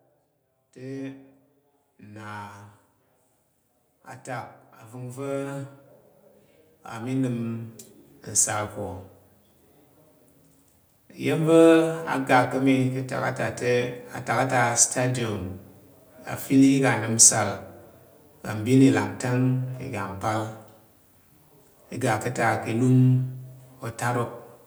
te, nna atak awəngva̱nna mi nəm nsal ko. Ɪya̱n va̱ a ga ka̱ mi ka̱tak a’ ta te, atak a’ ta astadium, afili ga nəm nsal ka̱ mbin ilangtang iga mpal, n go ka̱ ta ki lum otrok